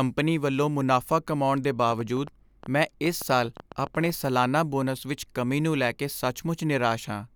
Company ਵੱਲੋਂ ਮੁਨਾਫ਼ਾ ਕਮਾਉਣ ਦੇ ਬਾਵਜੂਦ ਮੈਂ ਇਸ ਸਾਲ ਆਪਣੇ ਸਾਲਾਨਾ ਬੋਨਸ ਵਿੱਚ ਕਮੀ ਨੂੰ ਲੈ ਕੇ ਸੱਚਮੁੱਚ ਨਿਰਾਸ਼ ਹਾਂ।